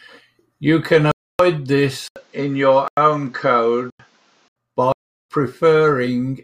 You can avoid this in your own code by preferring